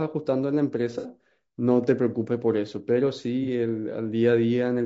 ajustando en la empresa, no te preocupes por eso, pero sí el, al día a día en el